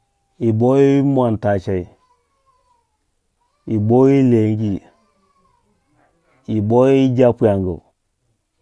yibo yi mwanta chai, yibo yi leenggi, yibo yi japwiyani,